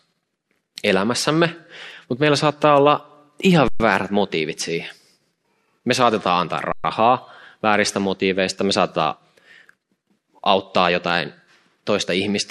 elämässämme, mutta meillä saattaa olla ihan väärät motiivit siihen. Me saatetaan antaa rahaa vääristä motiiveista, me saatetaan auttaa jotain toista ihmistä